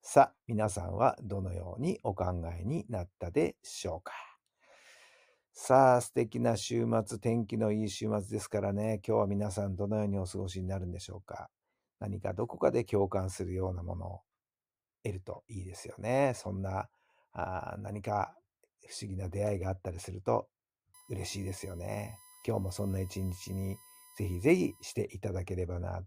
さあ、皆さんはどのようにお考えになったでしょうか。さあ、素敵な週末、天気のいい週末ですからね、今日は皆さんどのようにお過ごしになるんでしょうか。何かどこかで共感するようなものを得るといいですよね。そんなあ何か不思議な出会いがあったりすると嬉しいですよね。今日もそんな一日にぜひぜひしていただければな